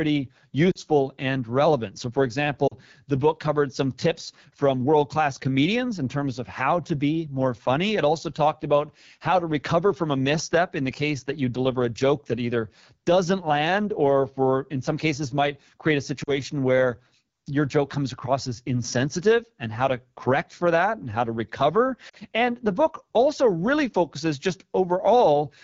pretty useful and relevant. So, for example, the book covered some tips from world class comedians in terms of how to be more funny. It also talked about how to recover from a misstep in the case that you deliver a joke that either doesn't land or, for in some cases, might create a situation where your joke comes across as insensitive and how to correct for that and how to recover. And the book also really focuses just overall